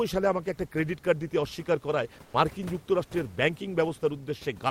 সালে আমাকে একটা ক্রেডিট কার্ড দিতে অস্বীকার করায় মার্কিন যুক্তরাষ্ট্রের ব্যাঙ্কিং ব্যবস্থার উদ্দেশ্যে